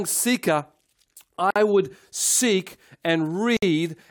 seeker, I would seek and read